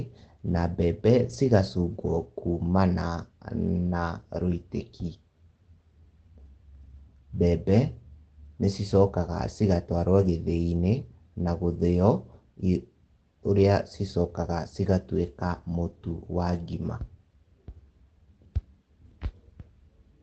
na mbembe cigacungwo kumana na rwĩtĩki, mbembe nĩ cicokaga cigatwarwo gĩthĩi-inĩ, na gũthĩyo, ũrĩa cicokaga cigatuĩka mũtu wa ngima.